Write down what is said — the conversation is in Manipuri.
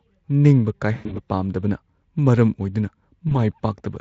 ꯅꯤꯡꯕ ꯀꯥꯏꯍꯟꯕ ꯄꯥꯝꯗꯕꯅ ꯃꯔꯝ ꯑꯣꯏꯗꯨꯅ ꯃꯥꯏ ꯄꯥꯛꯇꯕ